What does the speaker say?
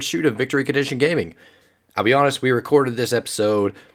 Shoot of Victory Condition Gaming. I'll be honest, we recorded this episode